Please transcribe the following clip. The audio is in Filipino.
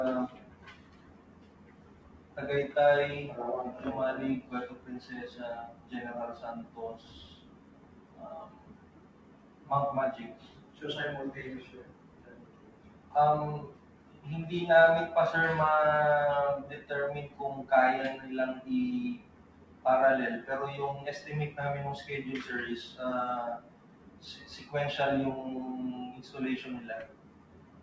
Tagaytay, Lumalig, Puerto Princesa, General Santos, uh, Mount Magic. So simultaneous siya? Um, hindi namin pa sir ma-determine kung kaya nilang i-parallel pero yung estimate namin ng schedule sir is uh, sequential yung installation nila.